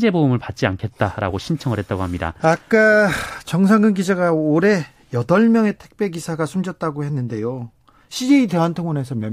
산재보험을 받지 않겠다라고 신청을 했다고 합니다. 아까 정상근 기자가 올해 8명의 택배기사가 숨졌다고 했는데요. CJ 대한통운에서 몇